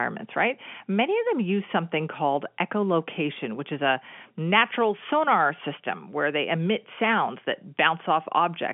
environments, right? Many of them use something called echolocation, which is a natural sonar system where they emit sounds that bounce off objects